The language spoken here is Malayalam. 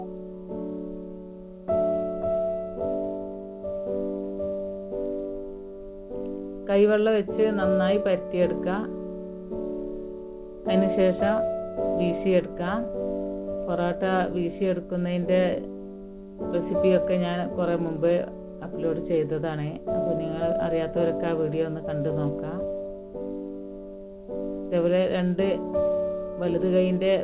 കൈവെള്ളം വെച്ച് നന്നായി പരത്തിയെടുക്കുക അതിന് ശേഷം വീശിയെടുക്കാം പൊറോട്ട വീശിയെടുക്കുന്നതിൻ്റെ റെസിപ്പിയൊക്കെ ഞാൻ കുറേ മുമ്പ് അപ്ലോഡ് ചെയ്തതാണ് അപ്പോൾ നിങ്ങൾ അറിയാത്തവരൊക്കെ ആ വീഡിയോ ഒന്ന് കണ്ടു നോക്കാം ഇതേപോലെ രണ്ട് വലുത് കൈൻ്റെ